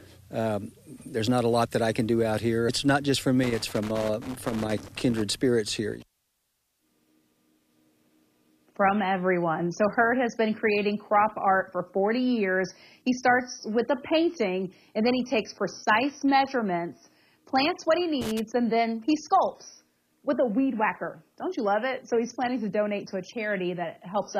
um, there's not a lot that I can do out here. It's not just for me, it's from, uh, from my kindred spirits here from everyone. So Herd has been creating crop art for 40 years. He starts with a painting and then he takes precise measurements, plants what he needs, and then he sculpts with a weed whacker. Don't you love it? So he's planning to donate to a charity that helps